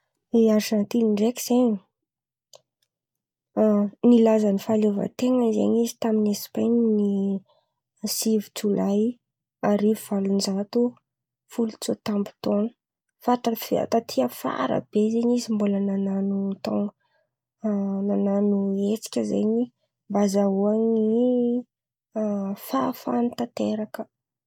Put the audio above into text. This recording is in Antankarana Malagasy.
I Arzantin̈y ndraiky zen̈y a nilaza ny fahaleovan-ten̈any zen̈y izy tamin’i Espain̈a ny sivy jolay arivo valon-jato folo tsôta amby taon̈a fa taf- taty afara be zen̈y izy mbôla nan̈ano taon̈o nan̈ano hetsika zen̈y mba ahazaoany ny fahafahany tanteraka.